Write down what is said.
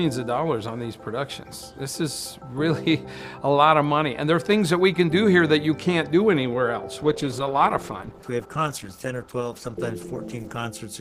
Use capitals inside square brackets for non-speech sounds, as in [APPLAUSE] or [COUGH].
of dollars on these productions. This is really [LAUGHS] a lot of money. And there are things that we can do here that you can't do anywhere else, which is a lot of fun. We have concerts, 10 or 12, sometimes 14 concerts